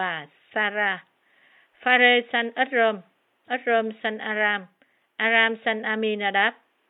và Sara. Phare sanh Esrom, Esrom sanh Aram, Aram sanh Aminadab,